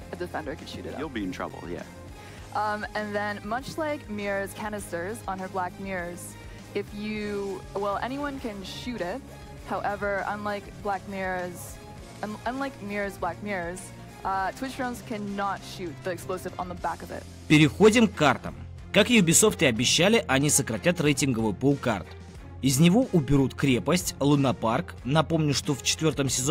a defender could shoot it You'll up. be in trouble, yeah. Um, and then much like Mira's canisters on her black mirrors, if you, well, anyone can shoot it. However, unlike Black Mirror's, un unlike Mirror's Black Mirrors, uh, Twitch drones cannot shoot the explosive on the back of it. Переходим к картам. Как и Ubisoft и обещали, они сократят рейтинговый пул карт. Из него уберут крепость, лунопарк, напомню, что в четвертом сезоне